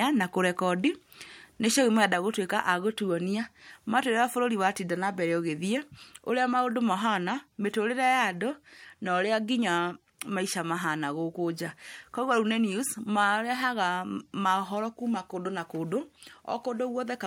na kũrekondi, nĩcio rĩu marenda gũtuĩka a gũtuonia, matũĩre ũrĩa bũrũri watinda na mbere ũgĩthiĩ, ũrĩa maũndũ mahana, mĩtũrĩre ya andũ na ũrĩa nginya maica mahana gũkũ nja, kũguo rĩu nĩ news marehaga mohoro kuma kũndũ na kũndũ, o kũndũ guothe